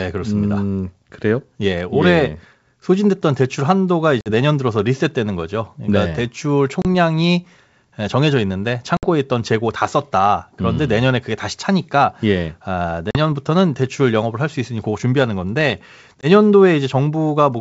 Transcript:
그렇습니다. 음, 그래요? 예, 올해 예. 소진됐던 대출 한도가 이제 내년 들어서 리셋되는 거죠. 그러니까 네. 대출 총량이 예, 정해져 있는데 창고에 있던 재고 다 썼다. 그런데 음. 내년에 그게 다시 차니까 예. 아, 내년부터는 대출 영업을 할 수 있으니 그거 준비하는 건데 내년도에 이제 정부가